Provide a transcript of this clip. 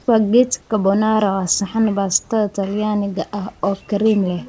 Spaghetti carbonara waa saxan baastada talyaaniga ah oo kareem leh.